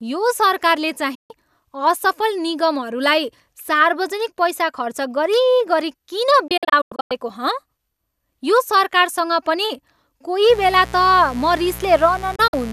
यो सरकारले चाहिँ असफल निगमहरूलाई सार्वजनिक पैसा खर्च गरिगरि किन बेल आउट गरेको, हँ? यो सरकारसँग पनि कोहीबेला त म रिसले रनन हुन्छु।